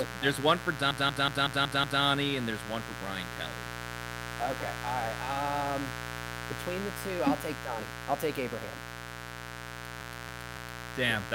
there's at? one for Donnie and there's one for Brian Kelly. Okay. All right. Um between the two, I'll take Donnie. I'll take Abraham. Damn,